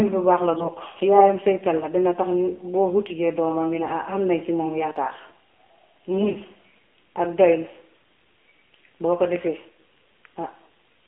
bu baax la bokk yaayam sëykat la dina tax ñu, boo hutijee doomam ñu ne ñu ne ham nañ ci moom yaakaar. Muñ ak doylu, boo ko defee,